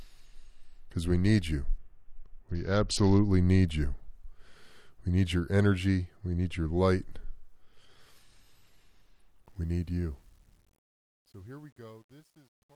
Because we need you. We absolutely need you. We need your energy. We need your light. We need you. So here we go. This is part